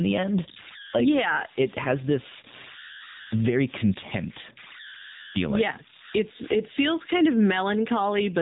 the end. Like yeah, it, it has this very content Feeling. Yes, it's it feels kind of melancholy, but